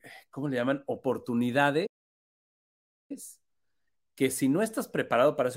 ¿cómo le llaman? Oportunidades que si no estás preparado para esa